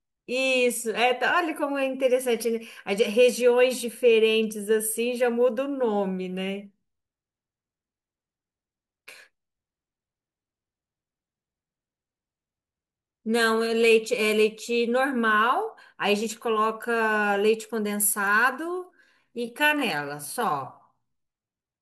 isso. É, tá- olha como é interessante, né? A de- Regiões diferentes assim já muda o nome, né? Não, é leite, é leite normal, aí a gente coloca leite condensado e canela só.